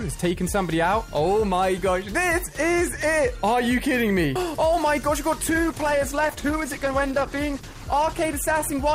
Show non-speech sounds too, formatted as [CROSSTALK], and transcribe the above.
has taken somebody out. Oh my gosh. This is it. Are you kidding me? [GASPS] Oh my gosh. We've got two players left. Who is it going to end up being? Arcade Assassin